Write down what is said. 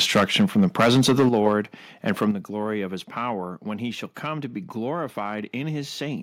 destruction from the presence of the Lord and from the glory of his power, when he shall come to be glorified in his